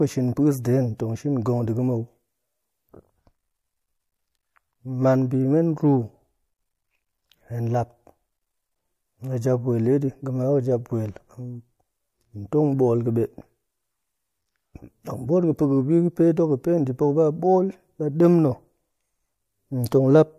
ga̱ shin pa̱a̱s nda̱ hen, tong shin gong nda̱ ga̱ mou, man bi men ruu, hen lap, la jap wel ɗe di, ga̱na a jap wel, hen tong ɓool ga̱ ɓe, tong ɓoot ga̱ pa̱ga̱ ga̱pe dok ga̱ peen da̱puo ba a ɓool, la ɗem na̱ hen tong lap